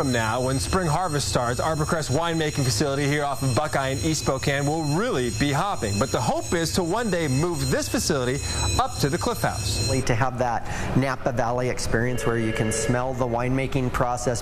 from now, when spring harvest starts, Arbor Crest winemaking facility here off Buckeye and East Spokane will really be hopping. But the hope is to one day move this facility up to the Cliff House. To have that Napa Valley experience where you can smell the winemaking process,